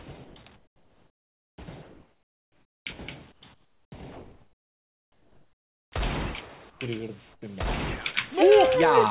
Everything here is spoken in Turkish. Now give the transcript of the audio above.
Trigger disiplinden. Ya